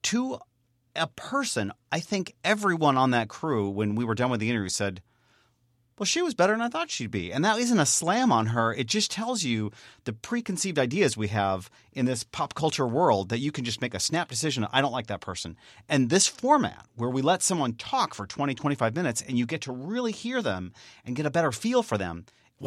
to a person, I think everyone on that crew, when we were done with the interview, said, well, she was better than I thought she'd be. And that isn't a slam on her. It just tells you the preconceived ideas we have in this pop culture world that you can just make a snap decision. I don't like that person. And this format where we let someone talk for 20, 25 minutes and you get to really hear them and get a better feel for them,